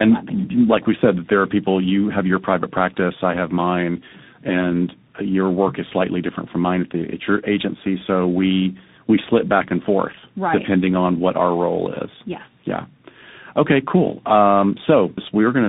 overlapping and, and like we said, that there are people you have your private practice, I have mine, and your work is slightly different from mine at the at your agency. So we we slip back and forth right. depending on what our role is. Yes. Yeah. Okay, cool. Um, so we're going to